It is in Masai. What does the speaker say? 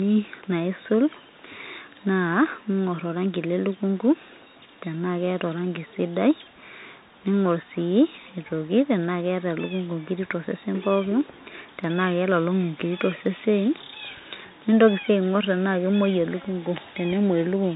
naaisul, naa ing'or oranki le lukunku tenaa keeta oranki sidai. ning'or sii tenaa keeta elukunku inkiri tosesen pookin. tenaa kelolong' inkiri tosesen. nintoki sii aing'or tenaa keng'emuoi elukunku. tenemuoi ilukunkuni,